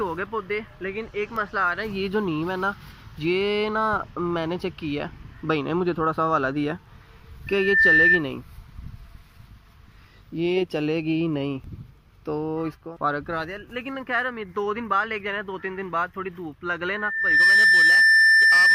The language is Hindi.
हो गए पौधे लेकिन एक मसला आ रहा है ये जो नीम है ना ये ना मैंने चेक किया है भाई ने मुझे थोड़ा सा हवाला दिया कि ये चलेगी नहीं ये चलेगी नहीं तो इसको पार्क करा दिया लेकिन खैर हमें दो दिन बाद लेके जाना है दो तीन दिन बाद थोड़ी धूप लग लेना भाई को मैंने बोला है कि आप